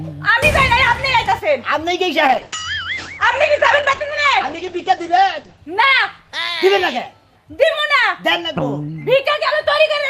আমি যাই নাই আপনি যাইতাছেন আপনি কি সাহেব আপনি কি যাবেন বাতিছেন আপনি কি বিকা দিবেন না দিবেন না কে দিমু না দেন না গো ভিক্ষা কেন তৈরি করে